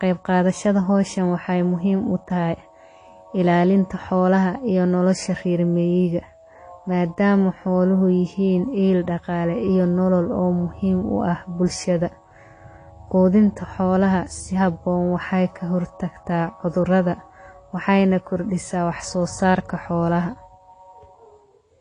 qeyb qaadeshada hooshan waxay muhiim u tahay ilaalinta xoolaha iyo nolosha riirmayiga. Maadaama xooluhu yihiin iil dhaqaale iyo nolol oo muhiim u ah bulshada, quudinta xoolaha si haboon waxay ka hurtagtaa cudurrada. Waxayna ku dhisa wax soosaarka xoolaha.